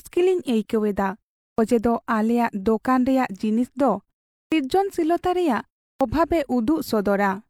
ᱢᱩᱥᱠᱤᱞᱤᱧ ᱟᱹᱭᱠᱟᱹᱣ ᱮᱫᱟ ᱚᱡᱮᱫᱚ ᱟᱞᱮᱭᱟᱜ ᱫᱳᱠᱟᱱ ᱨᱮᱭᱟᱜ ᱡᱤᱱᱤᱥ ᱫᱚ ᱥᱨᱤᱡᱚᱱᱥᱤᱞᱚᱛᱟ ᱨᱮᱭᱟᱜ ᱚᱵᱷᱟᱵᱽ ᱮ ᱩᱫᱩᱜ ᱥᱚᱫᱚᱨᱼᱟ ᱾